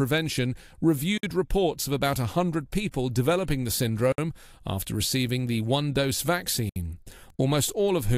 Prevention reviewed reports of about 100 people developing the syndrome after receiving the one dose vaccine almost all of